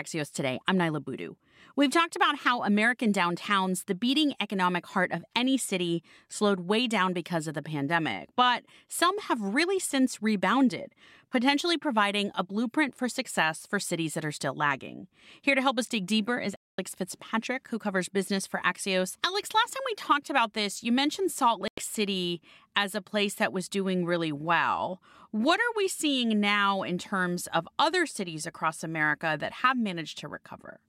Axios today. I'm Niala Boodhoo. We've talked about how American downtowns, the beating economic heart of any city, slowed way down because of the pandemic, but some have really since rebounded, potentially providing a blueprint for success for cities that are still lagging. Here to help us dig deeper is Alex Fitzpatrick, who covers business for Axios. Alex, last time we talked about this, you mentioned Salt Lake City as a place that was doing really well. What are we seeing now in terms of other cities across America that have managed to recover?